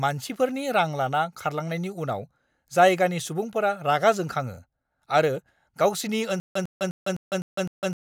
मानसिफोरनि रां लाना खारलांनायनि उनाव जायगानि सुबुंफोरा रागा जोंखाङो आरो गावसिनि